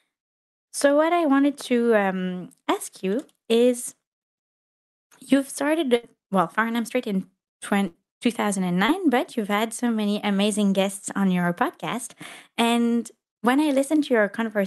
So, what I wanted to um, ask you is you've started a well, Farnam Street in 20, 2009, but you've had so many amazing guests on your podcast. And when I listen to your